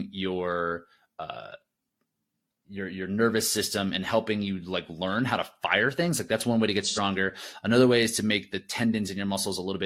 your uh, your your nervous system and helping you like learn how to fire things like that's one way to get stronger another way is to make the tendons in your muscles a little